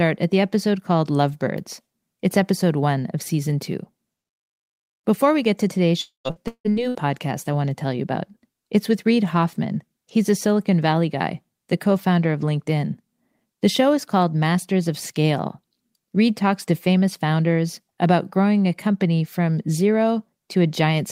start at the episode called Lovebirds. It's episode one of season two. Before we get to today's show, there's a new podcast I want to tell you about. It's with Reid Hoffman. He's a Silicon Valley guy, the co founder of LinkedIn. The show is called Masters of Scale. Reid talks to famous founders about growing a company from zero to a giant